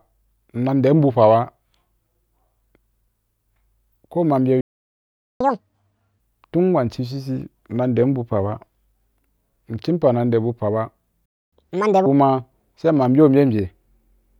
nna ndem bu pa, ko u ma mbya yom tun wa mci fyidyi nna nde bu pa, mcim pa na nde bu pa ba, mma nde bu ma sai mma mbiu mbya mbya,